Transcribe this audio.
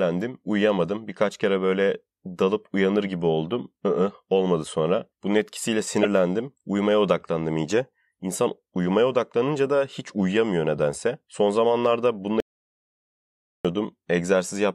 debelendim. Uyuyamadım. Birkaç kere böyle dalıp uyanır gibi oldum. i olmadı sonra. Bunun etkisiyle sinirlendim. Uyumaya odaklandım iyice. İnsan uyumaya odaklanınca da hiç uyuyamıyor nedense. Son zamanlarda bununla yaşamıyordum. Egzersiz